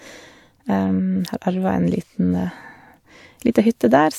Har arva en liten lita hytte der